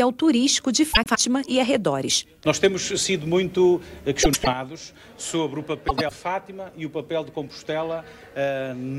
turístico de Fátima e arredores. Nós temos sido muito eh, questionados sobre o papel de Fátima e o papel de Compostela uh, na